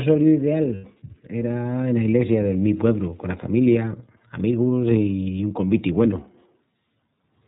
ideal era ena ilesia del mi puebru cona familia, amigus, i un conviti güenu.